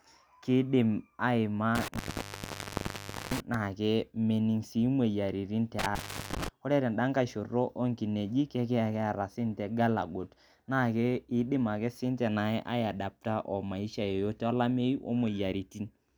keidim aima naa ke mening' sii moyiaritin te Ore tenda nkai shoto oonkineji kekiyata sii ninche Gala Goats naa eidim sii ninche aiadapta omaisha yoyote olameyu omoyiaritin.